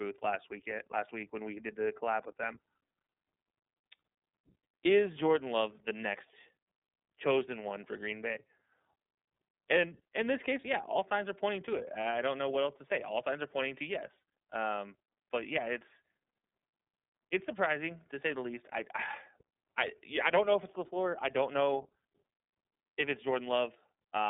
booth last week last week when we did the collab with them. Is Jordan Love the next chosen one for Green Bay? And in this case, yeah, all signs are pointing to it. I don't know what else to say. All signs are pointing to yes. Um, but yeah, it's it's surprising to say the least. I I I don't know if it's LaFleur. I don't know if it's Jordan Love.